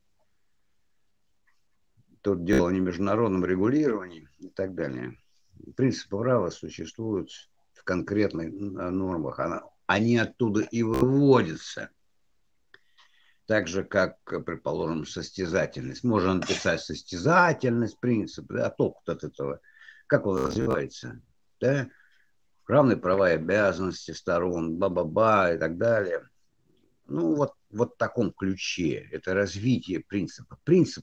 Тут дело не в международном регулировании и так далее. Принципы права существуют в конкретных нормах. они оттуда и выводятся так же, как, э, предположим, состязательность. Можно написать состязательность, принцип, да, а от этого? Как он развивается? Да? Равные права и обязанности сторон, ба-ба-ба и так далее. Ну, вот, вот в таком ключе. Это развитие принципа. Принцип